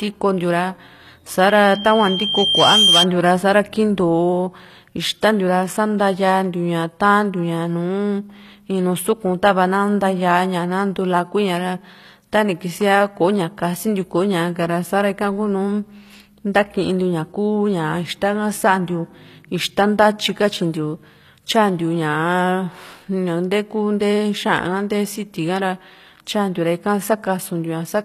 ntikontiu ra sa´ra tahua ntiko kuantuva ntiu ra ta sa´ra kintó ixta ntiu ra sa ntayantiu ña tantiuu ña nùù in nu suku tava na ntaya´ña na ntu lakui ña ra tani kisia kò´o ña kasintiu ko´ña ka ra sá ika kuunu ntakintiu ña kuu ixta ha santiu ixta ntatyi katyintiu tyantiu ña nte kuu nte xa´an ka nte ku nte siti ka´ra tyantiu ra ika sakasuntiu